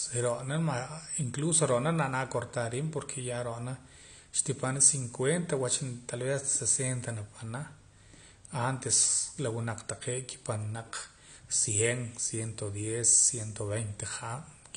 ro'na man incluso ro'na na nari'man akortaar riib' porque ya ro'na xtipana cincuenta wach talvez wach hasta sesenta napana antes la wunaq taqee' ki' pana naq cien ciento diez ciento veinte haab'